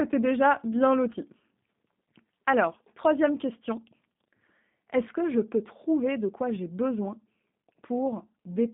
t'es déjà bien loti. Alors, troisième question. Est-ce que je peux trouver de quoi j'ai besoin pour